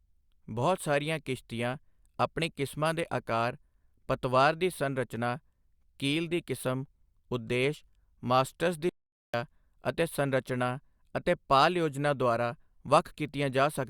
ਬਹੁਤ ਸਾਰੀਆਂ ਕਿਸ਼ਤੀਆਂ ਆਪਣੀ ਕਿਸਮਾਂ ਦੇ ਆਕਾਰ, ਪਤਵਾਰ ਦੀ ਸੰਰਚਨਾ, ਕੀਲ ਦੀ ਕਿਸਮ, ਉਦੇਸ਼, ਮਾਸਟਸ ਦੀ ਅਤੇ ਸੰਰਚਨਾ ਅਤੇ ਪਾਲ ਯੋਜਨਾ ਦੁਆਰਾ ਵੱਖ ਕੀਤੀਆ ਜਾ